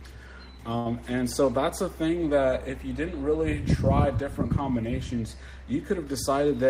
Um, and so that's a thing that if you didn't really try different combinations, you could have decided that